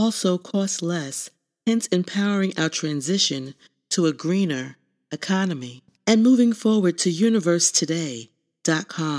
also cost less, hence empowering our transition to a greener economy. And moving forward to universetoday.com,